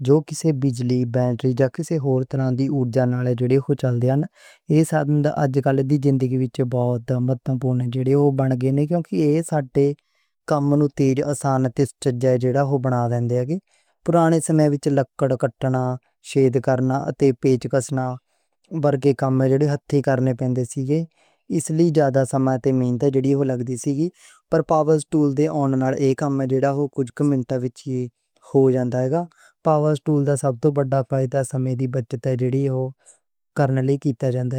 جو کسے بجلی، بیٹری جاں کسے ہور طرح دی اُرجا نال جڑے ہو چل دے نیں۔ ایہہ سادھن اَجکل دی زندگی وِچ بہت مہتوپورن بن گئے نیں، کیوں جو ایہہ ساڈے کم نوں تیز، آسان تے محفوظ بنا دیندے نیں۔ پُرانے سمے وِچ لکڑ کٹنا، شیڈ کرنا اتے پیچ کسنا ورگے کم کرنے پَیندے سن۔ اس لئی زیادہ سمے تے محنت لگ دی سی۔ پر پاور ٹول دے آن نال ایہہ کم کُج منٹاں وِچ ہو جاندا ہے، پاور ٹول دا سب توں وڈا فائدہ سمے دی بچت ہے۔